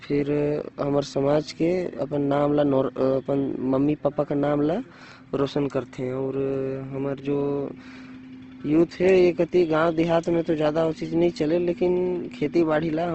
मा बाप के नाम रोसन करथे।